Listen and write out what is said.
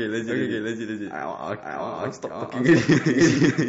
okay okay legit legit I want I want I want stop talking already